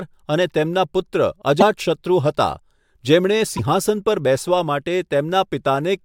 અને તેમના પુત્ર અજાતશત્રુ હતા, જેમણે સિંહાસન પર બેસવા માટે તેમના પિતાને